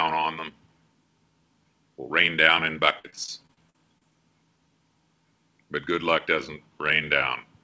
on them, will rain down in buckets. But good luck doesn't rain down.